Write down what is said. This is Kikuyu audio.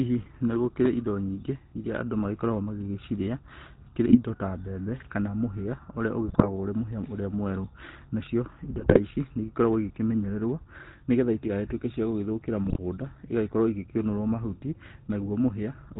Hihi nĩ gũkĩrĩ indo nyingĩ irĩa andũ magĩkoragwo magĩcirĩa ikĩrĩ indo ta mbembe kana mũhĩa ũrĩa ũgĩkoragwo ũrĩ mũhĩa ũrĩa mwerũ nacio indo ta ici nĩ ikoragwo igĩkĩmenyererwo nĩgetha itigagĩtuĩke cia gũgĩthũkĩra mũgũnda ikĩonorwo mahuti, nagũo mũhia